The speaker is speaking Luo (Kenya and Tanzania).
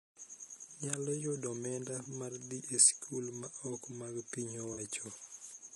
Nyalo yudo omenda mar dhi e skul ma ok mag piny owachoo.